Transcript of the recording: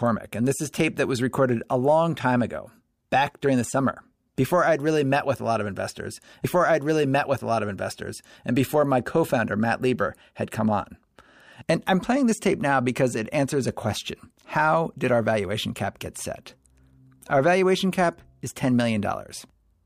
McCormick, and this is tape that was recorded a long time ago, back during the summer, before I'd really met with a lot of investors and before my co founder, Matt Lieber, had come on. And I'm playing this tape now because it answers a question How did our valuation cap get set? Our valuation cap is $10 million.